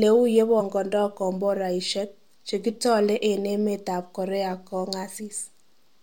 eleu yegebongondo komboraisiek chekitole en emet ab Korea goasis.